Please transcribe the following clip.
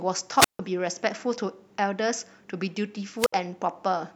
was taught be respectful to elders to be dutiful and proper